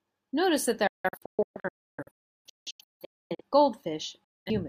Notice that there are four terms: "fish", "fins", "goldfish"